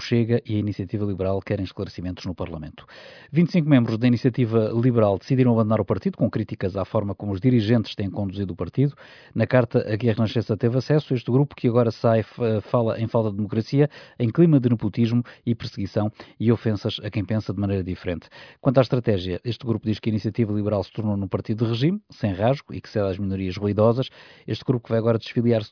Chega e a Iniciativa Liberal querem esclarecimentos no Parlamento. 25 membros da Iniciativa Liberal decidiram abandonar o partido, com críticas à forma como os dirigentes têm conduzido o partido. Na carta a que a Renascença teve acesso, este grupo, que agora sai, eh, fala em falta de democracia, em clima de nepotismo e perseguição e ofensas a quem pensa de maneira diferente. Quanto à estratégia, este grupo diz que a iniciativa liberal se tornou num partido de regime, sem rasgo e que cede às minorias ruidosas. Este grupo que vai agora desfiliar-se